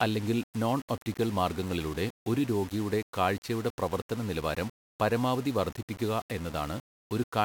അല്ലെങ്കിൽ non optical മാർഗങ്ങളിലൂടെ ഒരു രോഗിയുടെ കാഴ്ചയുടെ പ്രവർത്തന നിലവാരം പരമാവധി വർദ്ധിപ്പിക്കുക എന്നതാണ് ഒരു